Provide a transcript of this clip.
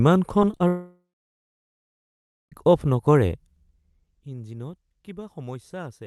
বিমানখন take off নকৰে। ইঞ্জিনত কিবা সমস্যা আছে।